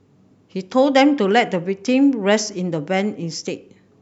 he told them to let the victim rest in the van instead